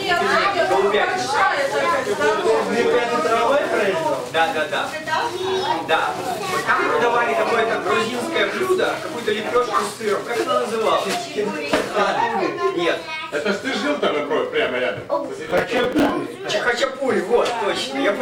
нет, голубятница. Голубятница трамвай проехал? Да, да, да. Да, вот там продавали какое-то грузинское блюдо, какую-то лепешку с сыром. Как это называлось? Нет. Это ж ты жил там прямо рядом. Хачапури. Хачапури, вот, точно. Я